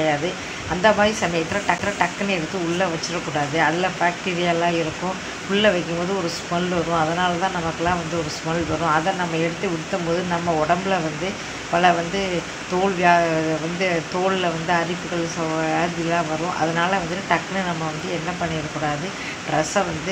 காயாது அந்த மாதிரி சமயத்தில் டக்குன்னு எடுத்து உள்ளே வச்சிடக்கூடாது அதில் பாக்டீரியாலாம் இருக்கும் உள்ளே வைக்கும்போது ஒரு ஸ்மெல் வரும் அதனால தான் நமக்கெலாம் வந்து ஒரு ஸ்மெல் வரும் அதை நம்ம எடுத்து போது நம்ம உடம்புல வந்து பல வந்து தோல் வியா வந்து தோலில் வந்து அரிப்புகள் ச அதெல்லாம் வரும் அதனால் வந்து டக்குன்னு நம்ம வந்து என்ன பண்ணிடக்கூடாது ட்ரெஸ்ஸை வந்து